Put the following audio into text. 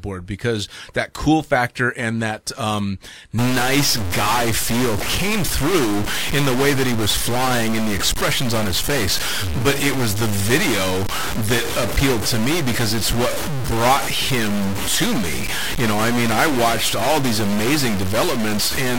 board because that cool factor and that um, nice guy feel came through in the way that he was flying and the expressions on his face. Mm-hmm. But it was the video that appealed to me because it's what brought him to me. You know, I mean, I watched all these amazing developments and